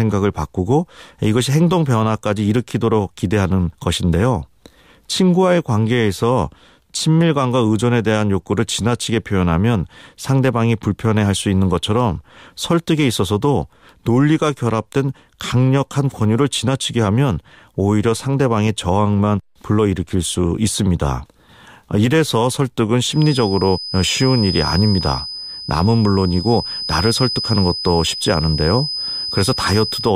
생각을 바꾸고 이것이 행동 변화까지 일으키도록 기대하는 것인데요. 친구와의 관계에서 친밀감과 의존에 대한 욕구를 지나치게 표현하면 상대방이 불편해 할 수 있는 것처럼 설득에 있어서도 논리가 결합된 강력한 권유를 지나치게 하면 오히려 상대방의 저항만 불러일으킬 수 있습니다. 이래서 설득은 심리적으로 쉬운 일이 아닙니다. 남은 물론이고 나를 설득하는 것도 쉽지 않은데요. 그래서 다이어트도